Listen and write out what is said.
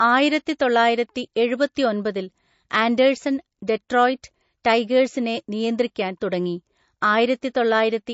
ആയിരത്തിത്തൊള്ളായിരത്തിഎഴുപത്തിഒൻപതിൽ Anderson Detroit ടൈഗേഴ്സിനെ നിയന്ത്രിക്കാൻ തുടങ്ങി, ആയിരത്തിതൊള്ളായിരത്തിഎൺപത്തിനാലിൽ